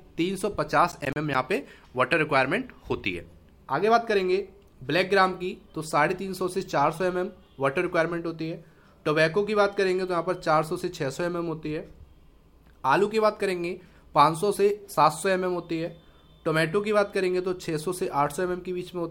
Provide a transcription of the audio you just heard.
तीन सौ पचास एम एम यहाँ पर वाटर रिक्वायरमेंट होती है आगे बात करेंगे ब्लैक ग्राम की तो साढ़े तीन सौ से चार सौ एम एम वाटर रिक्वायरमेंट होती है टोबैको तो की बात करेंगे तो यहाँ पर 400 से 600 सौ mm होती है आलू की बात करेंगे 500 से 700 सौ mm होती है टोमेटो की बात करेंगे तो 600 से 800 सौ mm के बीच में